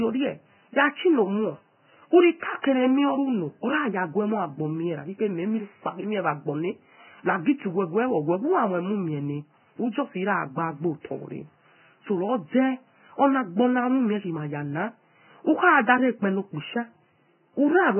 orie rechinomed urika kere meyoru no uno onayaque moi agomie rari emekpa kheniemagbone registo wewewe uramoimimiene ujusi ragbabo otore so roze on agbo oni agbo nu mikimega na ukhada rekpe nokpisha uraruagoo